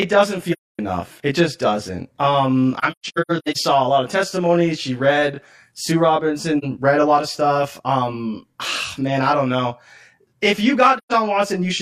it doesn't feel enough. It just doesn't. Um, I'm sure they saw a lot of testimonies. She read Sue Robinson read a lot of stuff. Um, man, I don't know. If you got Deshaun Watson, you should